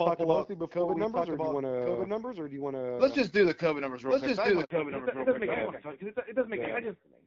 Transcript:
Paul Pelosi before we talk about COVID numbers, or do you want to? Let's just do the COVID numbers real quick because I just want to talk because it, it, doesn't make any sense to me. I just